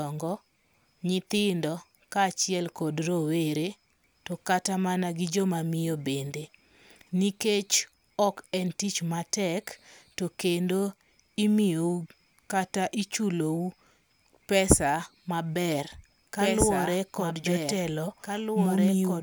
jodongo, nyithindo, kachiel kod rowere. To kata mana gi joma miyo bende. Nikech ok en tich matek to kendo imiyou kata ichulou pesa maber kaluwore kod jotelo momiu